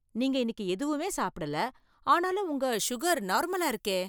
நீங்க இன்னிக்கு எதுவுமே சாப்பிடல, ஆனாலும் உங்க உங்க சுகர் நார்மலா இருக்கே!